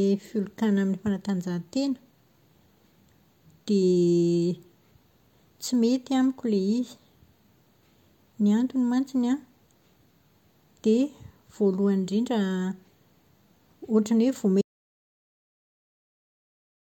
filokàna amin'ny fanatanjahantena dia tsy mety amiko ilay izy. Ny antony mantsiny an, dia voalohany indrindra, ohatran'ny hoe vao may